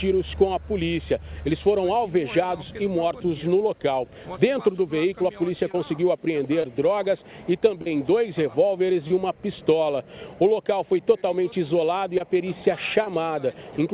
tiros com a polícia. Eles foram alvejados e mortos no local. Dentro do veículo, a polícia conseguiu apreender drogas e também dois revólveres e uma pistola. O local foi totalmente isolado e a perícia chamada.